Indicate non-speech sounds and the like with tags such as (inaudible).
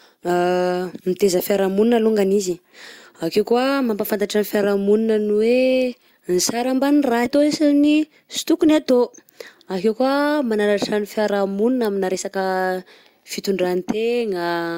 (hesitation) mitaiza fiarahamonina izy alongany, de ake koa mampafantatra ny fiarahamonina ny hoe ny sara mban'ny rasy atao sy ny sy tokony atao akeo koa magnanatra ny fiarahamonina amina resaka (hesitation) fitondrantegna,